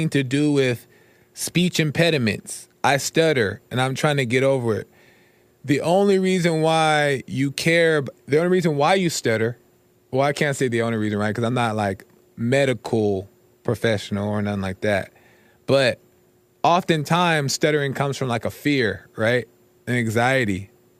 to do with speech impediments? I stutter and I'm trying to get over it. The only reason why you care, the only reason why you stutter, well, I can't say the only reason, right? Because I'm not like medical professional or nothing like that. But oftentimes, stuttering comes from like a fear, right? An anxiety,